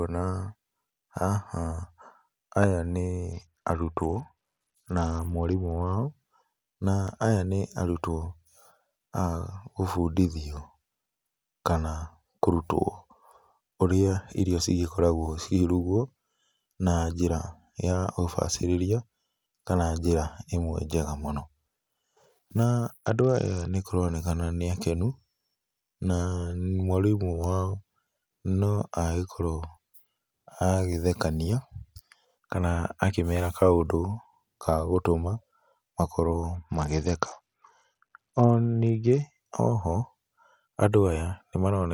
ũkũona haha aya nĩ arũtwo na mwarĩmũ wao na aya nĩ arũtwo a kũbũndĩthĩo kana kũrũtwo ũrĩa irio cigĩkoragwo cikĩrũgwo, na njĩra ya ũbacirĩrĩa kana njĩra ĩmwe njega mũno na andũ aya nĩ kũraonekana nĩ akenũ na mwarĩmũ wao no agĩkĩorwo agĩthekanĩa kana akĩmera kaũndũ ga gũtũma makorwo magĩtheka. O nĩngĩ oho andũ aya nĩmaraonekana